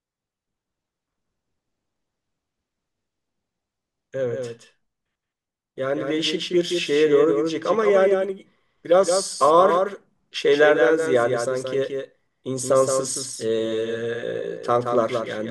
Evet. Yani değişik bir şeye doğru gidecek ama yani biraz ağır şeylerden ziyade sanki insansız eee, tanklar